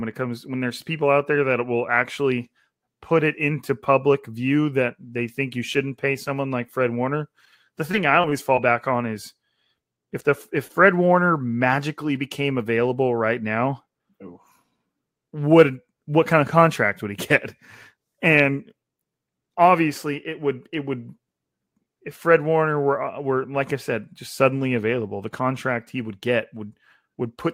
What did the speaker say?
when it comes when there's people out there that will actually put it into public view that they think you shouldn't pay someone like Fred Warner. The thing I always fall back on is if the if Fred Warner magically became available right now, would what kind of contract would he get? And obviously, it would it would if Fred Warner were uh, were like I said, just suddenly available, the contract he would get would would put